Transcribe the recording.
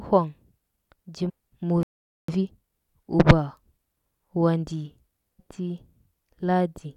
hong, gi muri uba, wandi, sati, ladi